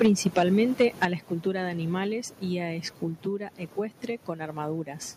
principalmente a la escultura de animales y a escultura ecuestre con armaduras.